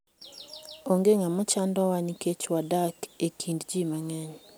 Onge ng'ama chandowa nikech wadak e kind ji mang'eny.